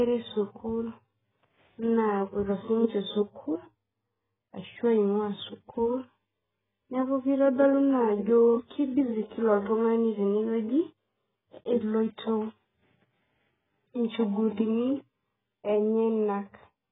esukul napoto sinche sukul ashu epoito sukul neaku kitadolu ajo keibusy kila oltungani tenewueji eloito inchugulini enyenak